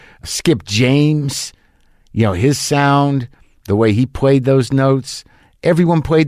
Skip James, you know, his sound, the way he played those notes everyone played